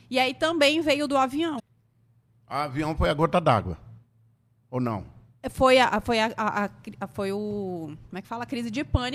E aí também veio do avião. O avião foi a gota d'água. Ou não? É, foi a, foi a, a, a, foi o como é que fala a crise de pânico